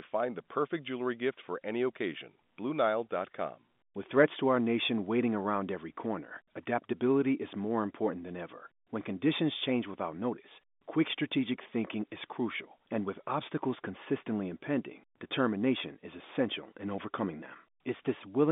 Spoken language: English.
find the perfect jewelry gift for any occasion. BlueNile.com. With threats to our nation waiting around every corner, adaptability is more important than ever. When conditions change without notice, quick strategic thinking is crucial. And with obstacles consistently impending, determination is essential in overcoming them. It's this